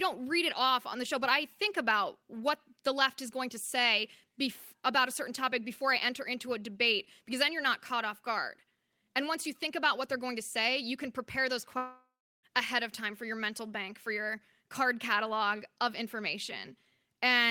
don't read it off on the show, but I think about what the left is going to say bef- about a certain topic before I enter into a debate, because then you're not caught off guard. And once you think about what they're going to say, you can prepare those ahead of time for your mental bank, for your card catalog of information. And